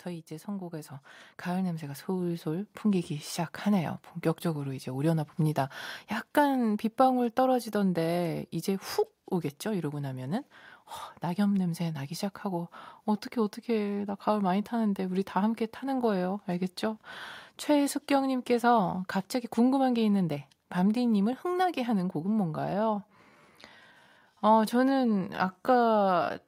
이제 선곡에서 가을 냄새가 솔솔 풍기기 시작하네요. 본격적으로 이제 오려나 봅니다. 약간 빗방울 떨어지던데 이제 훅 오겠죠? 이러고 나면은 허, 어, 낙엽 냄새 나기 시작하고 어떻게 어떻게 나 가을 많이 타는데 우리 다 함께 타는 거예요. 알겠죠? 최숙경님께서 갑자기 궁금한 게 있는데 밤디님을 흥나게 하는 곡은 뭔가요? 어, 저는 아까